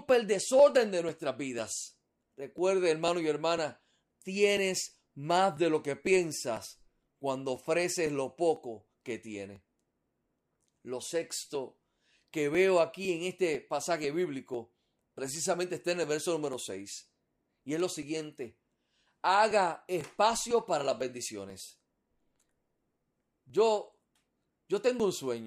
el desorden de nuestras vidas. Recuerde, hermano y hermana, tienes más de lo que piensas cuando ofreces lo poco que tienes. Lo sexto que veo aquí en este pasaje bíblico, precisamente está en el verso número 6. Y es lo siguiente, haga espacio para las bendiciones. Yo, yo tengo un sueño.